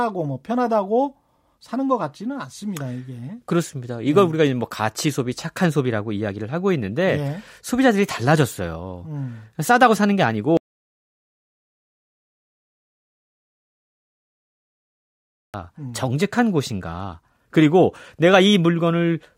뭐 편하다고 사는 것 같지는 않습니다 이게 그렇습니다 이걸 음. 우리가 이제 뭐 가치 소비 착한 소비라고 이야기를 하고 있는데 예. 소비자들이 달라졌어요 음. 싸다고 사는 게 아니고 곳인가 음. 정직한 곳인가 그리고 내가 이 물건을